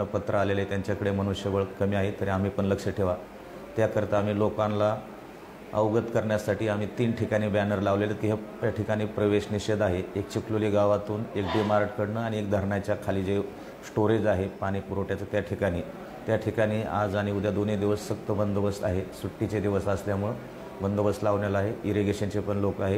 पत्र आलेले आहे त्यांच्याकडे मनुष्यबळ कमी आहे तरी आम्ही पण लक्ष ठेवा त्याकरता आम्ही लोकांना अवगत करण्यासाठी आम्ही तीन ठिकाणी बॅनर लावलेले की या ठिकाणी प्रवेश निषेध आहे एक चिखलोली गावातून एक डी मार्टकडनं आणि एक धरणाच्या खाली जे स्टोरेज आहे पाणी पुरवठ्याचं त्या ठिकाणी त्या ठिकाणी आज आणि उद्या दोन्ही दिवस सक्त बंदोबस्त आहे सुट्टीचे दिवस असल्यामुळं बंदोबस्त लावलेला आहे इरिगेशनचे पण लोक आहे